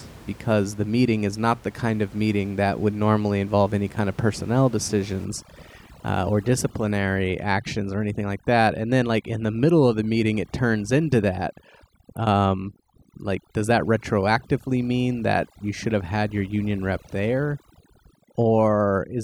because the meeting is not the kind of meeting that would normally involve any kind of personnel decisions uh, or disciplinary actions or anything like that. And then, like, in the middle of the meeting, it turns into that. Um, like, does that retroactively mean that you should have had your union rep there? Or is